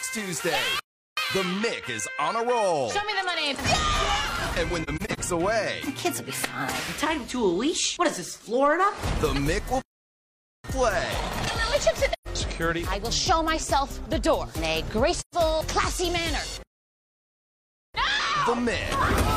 Tuesday. Yeah! The Mick is on a roll. Show me the money. And when the Mick's away, the kids will be fine. You tied him to a leash? What is this, Florida? The Mick will play. in Security. I will show myself the door in a graceful, classy manner. No! The Mick.